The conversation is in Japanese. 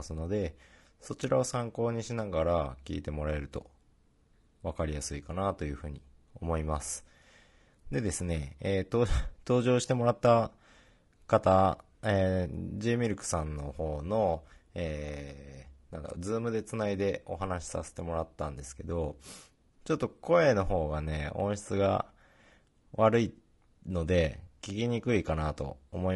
すのでそちらを参考にしながら聞いてもらえると分かりやすいかなというふうに思います。でですね、えー、登場してもらった方、えー、J ミルクさんの方の、えー、なんだ、ズームでつないでお話しさせてもらったんですけど、ちょっと声の方がね、音質が悪いので、聞きにくいかなと思い